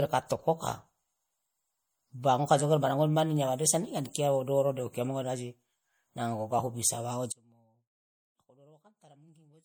lo ka tokoka bank oka jogogere barang ngone mane nyawa desa nege an kia wo doro de wo de aje nanga gogahu bisa wa